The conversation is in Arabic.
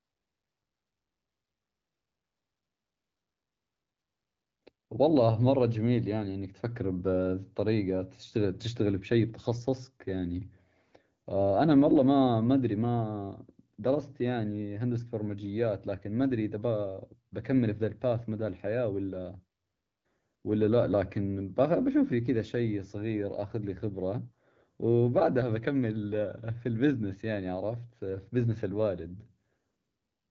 والله مرة جميل يعني إنك تفكر بطريقة تشتغل تشتغل بشيء بتخصصك يعني آه أنا والله ما ما أدري ما درست يعني هندسة برمجيات لكن ما أدري إذا ب- بكمل في ذا الباث مدى الحياة ولا ولا لا لكن بأخ- بشوف لي كذا شيء صغير اخذ لي خبرة وبعدها بكمل آه، في البزنس يعني عرفت آه، في بزنس الوالد